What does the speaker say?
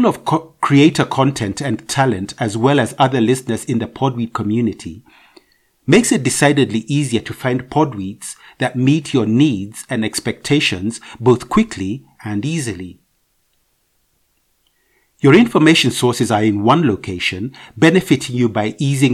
of co- creator content and talent, as well as other listeners in the Podweed community, makes it decidedly easier to find podweeds that meet your needs and expectations both quickly and easily. Your information sources are in one location, benefiting you by easing